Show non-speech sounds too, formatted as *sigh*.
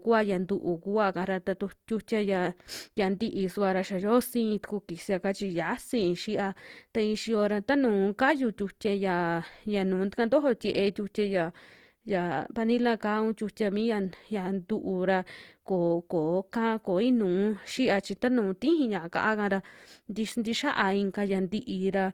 kua ya ntu'u kuuva ika ra, ta tu tiutia ya *noise* ya ntií suva ra xa yio sii tuku kisiaka chi yasii xia, ta i'i xiyo ra ta nuu kayu tiutia ya, ya nu takantojo tie tiutia ya, ya panila'ka un tiutia ya miya ya ntu'u ra ko, ko *hesitation* koka koo inuu xiia chi tanu tiji ña'a ka'a kara tix- tisinti xiaa ikan ya ntií ra